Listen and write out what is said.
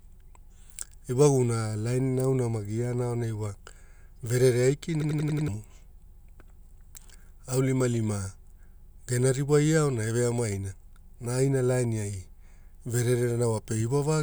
Ewaguna laini ama gune wa verere aikina kamu. Aulimalima gena ririwai eaona eveamaina na aina laini ai vererena pe iwavagi